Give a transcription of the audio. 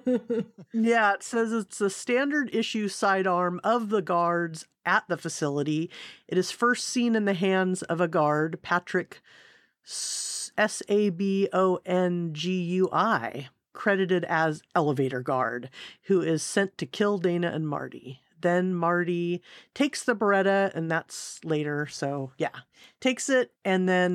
yeah, it says it's a standard issue sidearm of the guards at the facility. It is first seen in the hands of a guard, Patrick S A B O N G U I, credited as elevator guard, who is sent to kill Dana and Marty. Then Marty takes the Beretta, and that's later. So, yeah, takes it and then